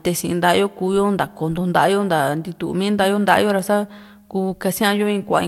tasi'i tayo kuyo taa konto tayo, tanti tu'u mi tayo, ta'ayo ra saa ku'u kasiao ikuva,